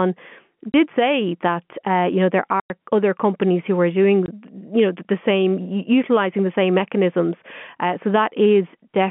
did say that uh, you know there are other companies who are doing you know the, same utilizing the same mechanisms uh, so that is